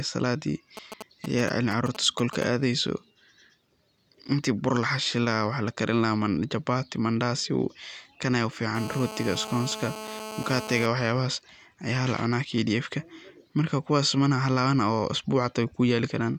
salaadi, caruurta skuulka aadeyso, inti burka laxashi lahaa waxa lakarin lahaa chabati, Mandazi, kan ayaa u fican, rootiga, skonska, mukaatiga, wax yaabahas ayaa lacunaa, marka kuwaas mana halaaban oo isbuuc xitaa weey kuu yaali karaan,